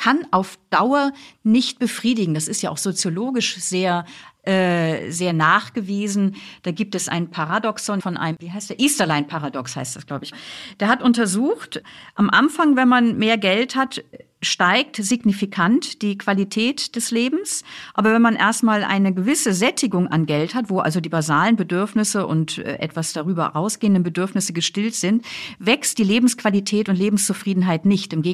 kann auf Dauer nicht befriedigen. Das ist ja auch soziologisch sehr äh, sehr nachgewiesen. Da gibt es ein Paradoxon von einem, wie heißt der? Easterline-Paradox heißt das, glaube ich. Der hat untersucht, am Anfang, wenn man mehr Geld hat, steigt signifikant die Qualität des Lebens. Aber wenn man erstmal eine gewisse Sättigung an Geld hat, wo also die basalen Bedürfnisse und äh, etwas darüber ausgehenden Bedürfnisse gestillt sind, wächst die Lebensqualität und Lebenszufriedenheit nicht. Im